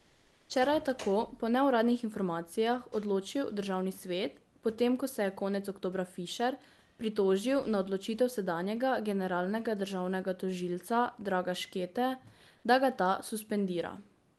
Včeraj je tako po neuradni informacijah odločil državni svet, potem ko se je konec oktobra Fišer pritožil na odločitev sedanjega generalnega državnega tožilca Draga Škete, da ga ta suspendira.